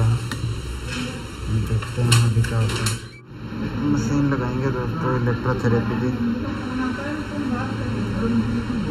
देखते हैं अभी क्या होता है मशीन लगाएंगे दोस्तों इलेक्ट्रोथेरेपी की